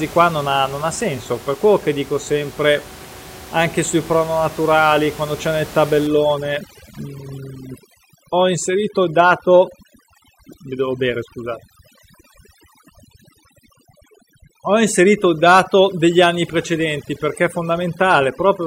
qua non ha, non ha senso. Per quello che dico sempre anche sui naturali quando c'è nel tabellone. Mh, mm, ho inserito il dato... Mi devo bere, scusate. Ho inserito il dato degli anni precedenti perché è fondamentale proprio